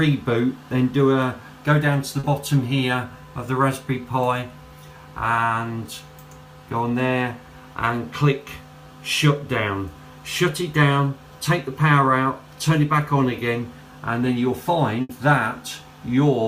reboot, then do a, go down to the bottom here of the Raspberry Pi and go on there and click shut down. Shut it down, take the power out, turn it back on again, and then you'll find that your